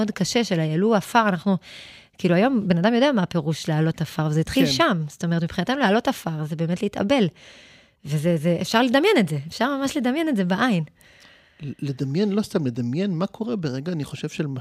מאוד קשה של העלו עפר, אנחנו... כאילו היום בן אדם יודע מה הפירוש להעלות עפר, וזה התחיל כן. שם. זאת אומרת, מבחינתנו להעלות עפר זה באמת להתאבל. וזה, זה, אפשר לדמיין את זה, אפשר ממש לדמיין את זה בעין. לדמיין, לא סתם לדמיין, מה קורה ברגע, אני חושב, של